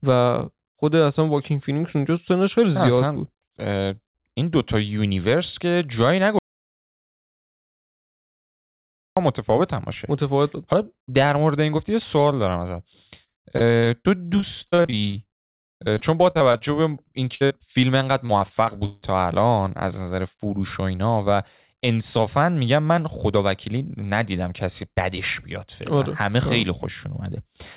و خود اصلا واکینگ فینیکس اونجا سنش خیلی زیاد بود این دوتا یونیورس که جایی نگفتن آره. متفاوت هم باشه متفاوت حالا در مورد این گفتی یه سوال دارم ازت تو دوست داری چون با توجه به اینکه فیلم انقدر موفق بوده تا الان از نظر فروش و اینا و انصافا میگم من وکیلی ندیدم کسی بدش بیاد فیلم آره. همه آره. خیلی خوششون اومده